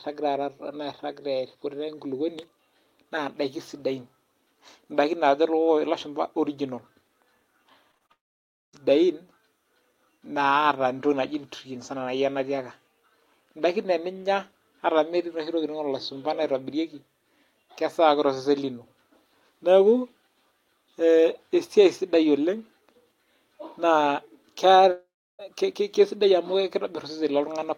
nairag tee nkulukuoni naa ndaki sidain ndaki naajo elashumba original amu sidain naata entoki naaji nutrients enaa naaji ake enaatiaka ndaki naa tenyia ataa metii tokitin olashumba naitobirikie kesawa ake tosesen lino neeku ee siai sidai oleng naa kesidai amu kitobir osesen looltung'a